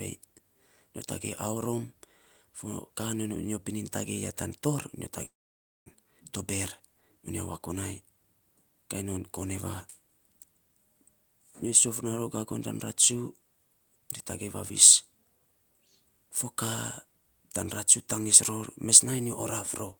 ovei. Nyo tagei aurom, fo kan non nyo pinin tagei ya tan toor, nyo tagei tober unya wakunai, kainy non koneva. Nyo sof na rou gagon tan ratsuu, nyo te tagei vavis foka tan ratsu tangis ror. Mes nainy nyo oraav rou,